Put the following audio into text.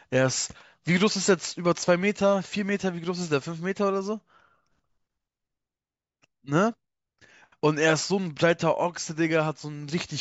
Er ist, wie groß ist er jetzt? Über zwei Meter, vier Meter, wie groß ist der? Fünf Meter oder so? Ne? Und er ist so ein breiter Ochse, Digga, hat so ein richtig